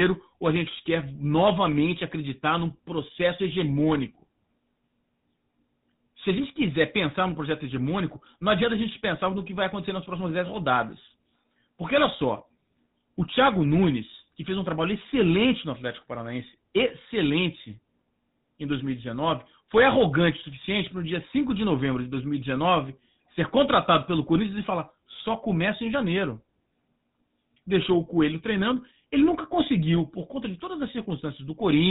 ou a gente quer novamente acreditar num processo hegemônico? Se a gente quiser pensar num projeto hegemônico, não adianta a gente pensar no que vai acontecer nas próximas 10 rodadas. Porque olha só, o Thiago Nunes, que fez um trabalho excelente no Atlético Paranaense, excelente em 2019, foi arrogante o suficiente para no dia 5 de novembro de 2019 ser contratado pelo Corinthians e falar: só começa em janeiro. Deixou o Coelho treinando. Ele nunca conseguiu, por conta de todas as circunstâncias do Corinthians,